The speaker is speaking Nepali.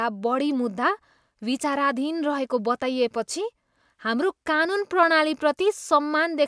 बढी मुद्दा विचाराधीन रहेको बताइएपछि हाम्रो कानुन प्रणालीप्रति सम्मान